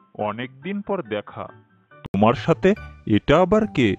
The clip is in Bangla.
অনেকদিন পর দেখা তোমার সাথে এটা আবার কে